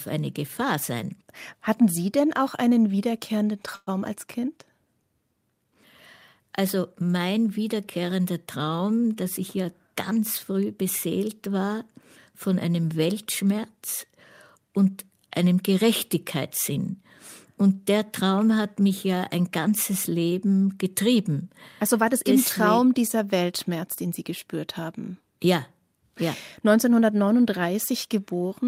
eine Gefahr sein. Hatten Sie denn auch einen wiederkehrenden Traum als Kind? Also mein wiederkehrender Traum, dass ich ja ganz früh beseelt war von einem Weltschmerz und einem Gerechtigkeitssinn. Und der Traum hat mich ja ein ganzes Leben getrieben. Also war das Deswegen, im Traum dieser Weltschmerz, den Sie gespürt haben? Ja, ja. 1939 geboren,